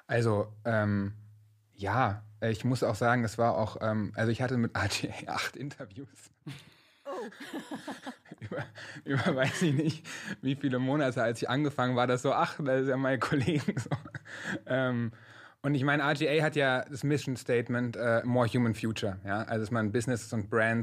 Also, ähm, ja, ich muss auch sagen, es war auch, ähm, also ich hatte mit ATA acht Interviews. Oh. über, über weiß ich nicht, wie viele Monate, als ich angefangen war, das so, ach, das ist ja mein Kollege. So. Ähm, und ich meine, RGA hat ja das Mission Statement äh, More Human Future. Ja? Also, dass man Businesses und Brands